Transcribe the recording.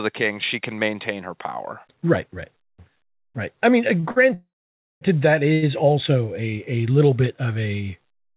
the king? She can maintain her power. Right, right, right. I mean, uh, granted, that is also a a little bit of a